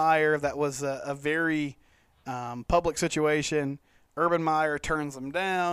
Meyer. That was a, a very um, public situation. Urban Meyer turns them down.